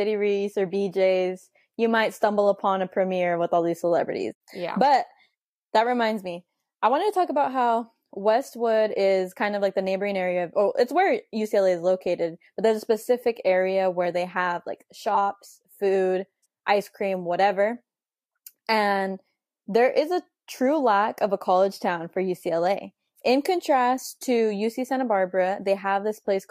Diddy Riese or BJ's, you might stumble upon a premiere with all these celebrities. Yeah. But that reminds me, I wanted to talk about how Westwood is kind of like the neighboring area of, oh, it's where UCLA is located, but there's a specific area where they have like shops, food, ice cream, whatever and there is a true lack of a college town for UCLA. In contrast to UC Santa Barbara, they have this place